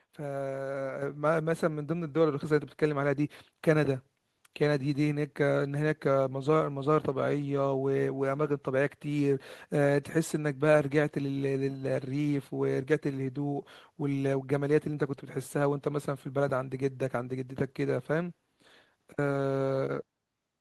فمثلا من ضمن الدول الرخيصة اللي انت بتتكلم عليها دي كندا كانت دي دي هناك ان هناك مظاهر مظاهر طبيعيه و... واماكن طبيعيه كتير آه، تحس انك بقى رجعت لل... للريف ورجعت للهدوء وال... والجماليات اللي انت كنت بتحسها وانت مثلا في البلد عند جدك عند جدتك كده فاهم آه،